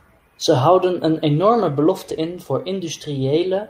Ze houden een enorme belofte in voor industriële